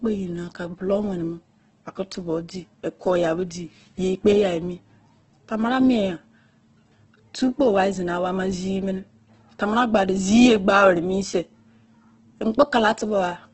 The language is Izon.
kpo yerinaba kake bulou wene mo ake tubor di kur yau bo di yei kpo yai emi. Tamarou miengha tukpo war zene awou ama simener. tamar an gbade ziye gbawere mise kmu kpo kala tuborghu